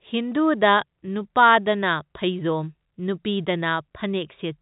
ꯍꯤꯟꯗꯨꯗ ꯅꯨꯄꯥꯗꯅ ꯐꯩꯖꯣꯝ, ꯅꯨꯄꯤꯗꯅ ꯐꯅꯦꯛ ꯁꯦꯠꯆꯩ꯫